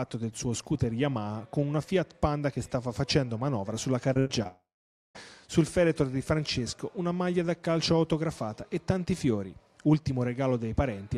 del suo scooter Yamaha con una Fiat Panda che stava facendo manovra sulla carreggiata. Sul feretro di Francesco una maglia da calcio autografata e tanti fiori ultimo regalo dei parenti